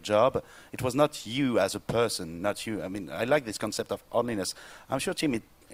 job. It was not you as a person, not you. I mean, I like this concept of onlyness. I'm sure, Tim, it,